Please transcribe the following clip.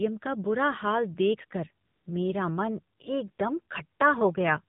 का बुरा हाल देखकर मेरा मन एकदम खट्टा हो गया।